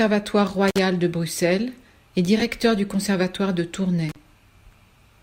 Conservatoire royal de Bruxelles et directeur du Conservatoire de Tournai.